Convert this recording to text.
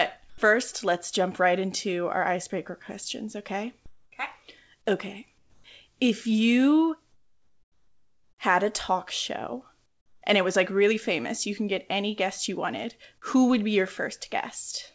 first, let's jump right into our icebreaker questions, okay? Okay. Okay. If you had a talk show and it was like really famous, you can get any guest you wanted, who would be your first guest?